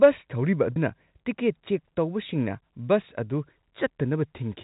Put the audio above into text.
bus ꯊꯧꯔꯤꯕ ꯑꯗꯨꯅ ticket check ꯇꯧꯕꯁꯤꯡꯅ ꯕꯁ ꯑꯗꯨ ꯆꯠꯇꯅꯕ ꯊꯤꯡꯈꯤꯕ